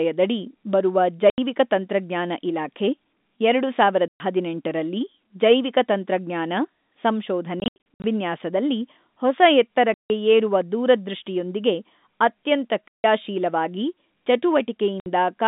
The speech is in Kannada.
ಬರುವ ಜೈವಿಕ ತಂತ್ರಜ್ಞಾನ ಇಲಾಖೆ ಎರಡು ಸಾವಿರದ ಹದಿನೆಂಟರಲ್ಲಿ ಜೈವಿಕ ತಂತ್ರಜ್ಞಾನ, ಸಂಶೋಧನೆ, ವಿನ್ಯಾಸದಲ್ಲಿ ಹೊಸ ಎತ್ತರಕ್ಕೆ ಏರುವ ದೂರದೃಷ್ಟಿಯೊಂದಿಗೆ ಅತ್ಯಂತ ಕ್ರಿಯಾಶೀಲವಾಗಿ ಚಟುವಟಿಕೆಯಿಂದ